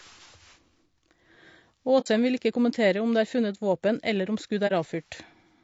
Aasheim vil ikke kommentere om det er funnet våpen eller om skudd er avfyrt.